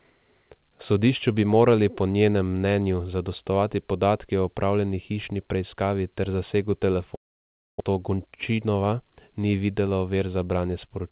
Sodišču bi morali po njenem mnenju zadostovati podatki o opravljeni hišni preiskavi ter zasegu telefona, zato Gončinova ni videla ovir za branje sporočil.